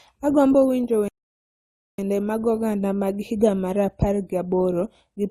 Agombo winjo wende mag oganda mag higa mar apar gi aboro gi